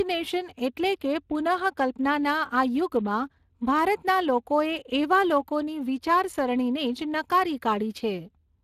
એટલે કે પુનઃકલ્પનાના આ યુગમાં ભારતના લોકોએ એવા લોકોની વિચારસરણીને જ નકારી કાઢી છે.